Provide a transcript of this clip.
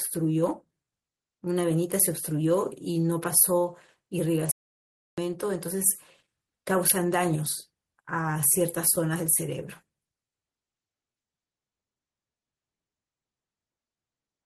obstruyó, una venita se obstruyó y no pasó irrigación momento, entonces causan daños a ciertas zonas del cerebro.